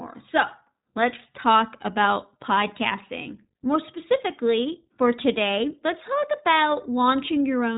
more. So let's talk about podcasting. More specifically, for today, let's talk about launching your own